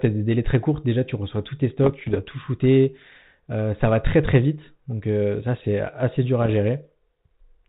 tu as des délais très courts. Déjà, tu reçois tous tes stocks, tu dois tout shooter. ça va très, très vite. Donc, ça, c'est assez dur à gérer.